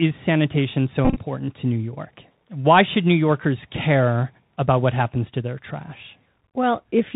is sanitation so important to New York? Why should New Yorkers care about what happens to their trash? Well, if